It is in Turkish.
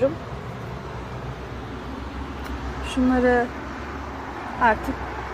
Şunları artık